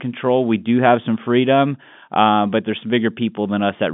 control, we do have some freedom, uh, but there's bigger people than us that